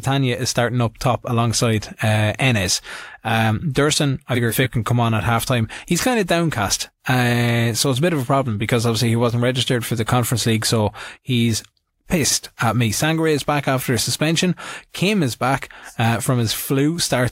Petagna is starting up top alongside uh, Enes. Um, Dursun, I figure, can come on at halftime. He's kind of downcast, uh, so it's a bit of a problem because obviously he wasn't registered for the Conference League, so he's pissed at me. Sangare is back after his suspension. Kim is back uh, from his flu, starts